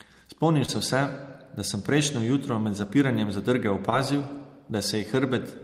Spomnil sem se, da sem prejšnje jutro med zapiranjem zadrge opazil, da se ji hrbet